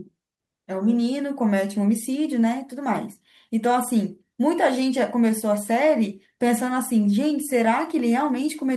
É o menino, comete um homicídio, né? Tudo mais. Então, assim, muita gente já começou a série pensando assim, gente, será que ele realmente cometeu